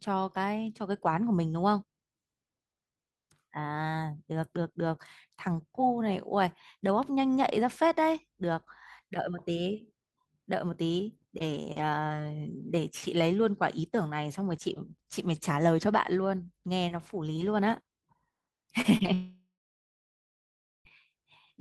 cho cái cho cái quán của mình đúng không? À, được được được. Thằng cu này, ui, đầu óc nhanh nhạy ra phết đấy. Được. Đợi một tí, đợi một tí để ờ, để chị lấy luôn quả ý tưởng này xong rồi chị chị mới trả lời cho bạn luôn. Nghe nó phủ lý luôn á.